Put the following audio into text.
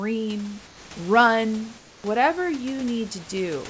scream, run, whatever you need to do